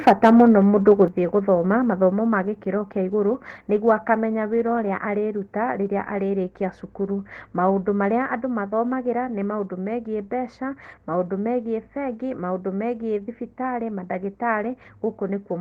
bata mũno mũndũ gũthiĩ gũthoma mathomo ma gĩkĩro kĩa igũrũ nĩguo akamenya wĩra ũrĩa arĩruta rĩrĩa arĩrĩkia cukuru. Maũndũ marĩa andũ mathomagĩra nĩ maũndũ megiĩ mbeca ,maũndũ megiĩ bengi, maũndũ megiĩ thibitarĩ ,mandagĩtarĩ, gũkũ nĩkuo